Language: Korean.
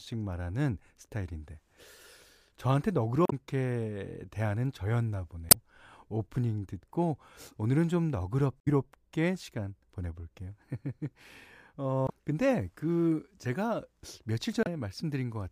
말하는 스타일인데. 저한테 너그럽지 않게 대하는 저였나 보네요. 오프닝 듣고 오늘은 좀 너그럽게 여유롭게 시간 보내볼게요. 어, 근데 그 제가 며칠 전에 말씀드린 것